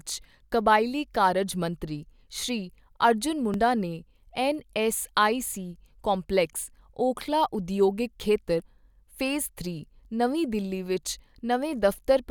ਵਿੱਚ ਕਬਾਇਲੀ ਕਾਰਜ ਮੰਤਰੀ ਸ਼੍ਰੀ ਅਰਜੁਨ ਮੁੰਡਾ ਨੇ ਐੱਨਐੱਸਆਈਸੀ ਕੰਪਲੈਕਸ, ਓਖਲਾ ਉਦਯੋਗਿਕ ਖੇਤਰ, ਫੇਜ਼ ਥ੍ਰੀ, ਨਵੀਂ ਦਿੱਲੀ ਵਿੱਚ ਨਵੇਂ ਦਫ਼ਤਰ